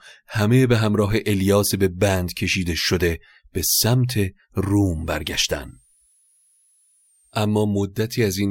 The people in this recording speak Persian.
همه به همراه الیاس به بند کشیده شده به سمت روم برگشتن اما مدتی از این